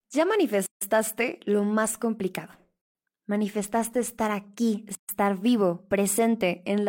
Ya manifestaste lo más complicado. Manifestaste estar aquí, estar vivo, presente en